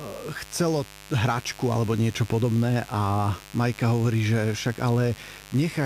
chcelo hračku alebo niečo podobné a Majka hovorí, že však ale nechaj,